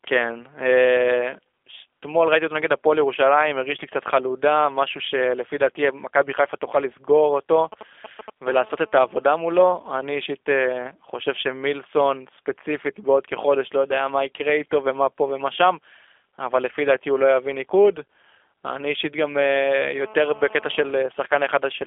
כן. אה, אתמול ראיתי אותו נגד הפועל ירושלים, הרגיש לי קצת חלודה, משהו שלפי דעתי מכבי חיפה תוכל לסגור אותו ולעשות את העבודה מולו. אני אישית אה, חושב שמילסון, ספציפית בעוד כחודש, לא יודע מה יקרה איתו ומה פה ומה שם, אבל לפי דעתי הוא לא יביא ניקוד. אני אישית גם אה, יותר בקטע של אה, שחקן אחד של